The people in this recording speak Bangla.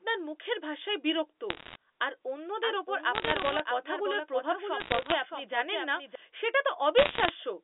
আপনার মুখের ভাষায় বিরক্ত আর অন্যদের ওপর আপনার বলা কথাগুলোর প্রভাব সম্পর্কে আপনি জানেন না সেটা তো অবিশ্বাস্য।